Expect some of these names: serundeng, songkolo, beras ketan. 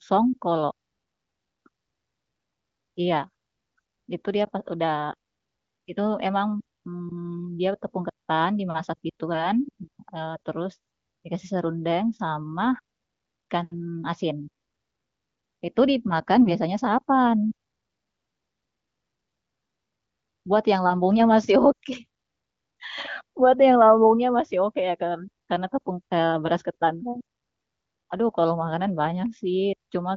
songkolo. Iya, itu dia pas udah itu emang mm, dia tepung ketan dimasak gitu kan, Eh, terus dikasih serundeng sama ikan asin. Itu dimakan biasanya sarapan. Buat yang lambungnya masih oke, buat yang lambungnya masih oke ya kan, karena tepung eh, beras ketan kan. Aduh, kalau makanan banyak sih, cuma